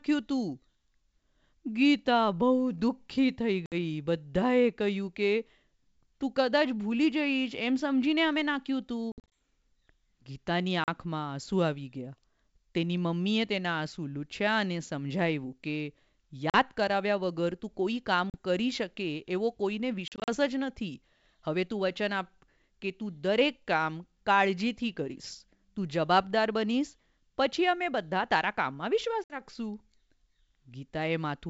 નાખ્યું તું ગીતા બહુ દુઃખી થઈ ગઈ બધાએ કહ્યું કે તું કદાચ ભૂલી જઈશ એમ સમજીને અમે નાખ્યું તું ગીતાની આંખમાં આંસુ આવી ગયા તેની મમ્મીએ તેના આંસુ લૂછ્યા અને સમજાવ્યું કે યાદ કરાવ્યા વગર તું કોઈ કામ કરી શકે એવો કોઈને વિશ્વાસ જ નથી હવે તું વચન આપ કે તું દરેક કામ કાળજીથી કરીશ તું જવાબદાર બનીશ પછી અમે બધા તારા કામમાં વિશ્વાસ રાખશું ગીતાએ માથું